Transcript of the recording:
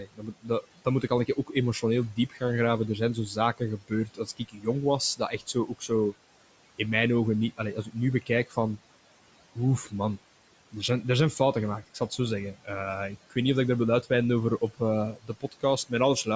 dan, moet, dan moet ik al een keer ook emotioneel diep gaan graven. Er zijn zo zaken gebeurd als ik jong was, dat echt zo ook zo in mijn ogen niet. als ik nu bekijk van, oef man, er zijn, fouten gemaakt, ik zal het zo zeggen. Eh, ik weet niet of ik daar wil uitweiden over op eh, de podcast. Mijn ouders